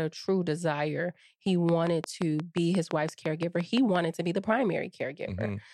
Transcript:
a true desire. He wanted to be his wife's caregiver. He wanted to be the primary caregiver, mm-hmm.